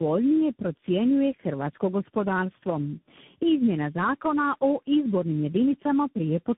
povoljnije procjenjuje hrvatsko gospodarstvo. Izmjena zakona o izbornim jedinicama prije